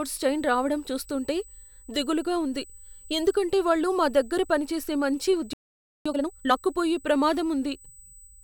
Chain రావడం చూస్తుంటే దిగులుగా ఉంది, ఎందుకంటే వాళ్ళు మా దగ్గర పనిచేసే మంచి ఉద్యోగులను లాక్కుపోయే ప్రమాదం ఉంది.